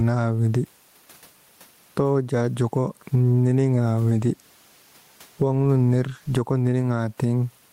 aguraagu kaa, fekifeki kaa, akilmbakgu kaa, akailmbak chigergukaa, bultubultugu kaa, katamangu kaa, kajaŋargu